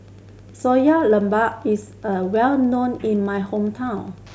sayur is a well known in my hometown